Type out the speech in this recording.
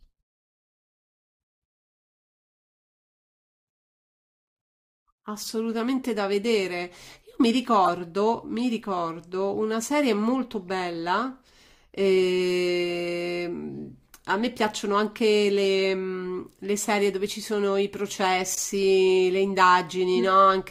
Assolutamente da vedere. Io mi ricordo, mi ricordo una serie molto bella. ehm, a me piacciono anche le, mm, le serie dove ci sono i processi, le indagini, no? Anche